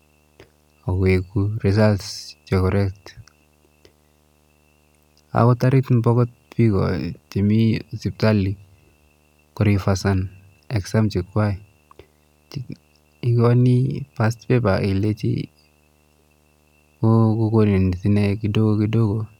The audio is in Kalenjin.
akoweku result che koret ,akot toret mbakot biko chemi sipitali kurifaisan exam chekwa, ikoni pastpaper akilechi kokonin sne kidogo kidogo